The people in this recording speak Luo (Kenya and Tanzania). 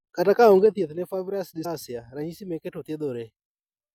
Kata ka onge thieth ne Fibrous dysplasia, ranyisi meke to thiedhore